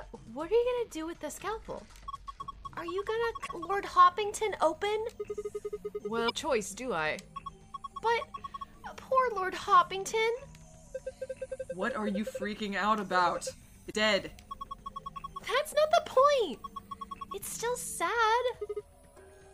what are you gonna do with the scalpel? Are you gonna cut Lord Hoppington open? Well, choice, do I? But poor Lord Hoppington. What are you freaking out about? dead. That's not the point! It's still sad.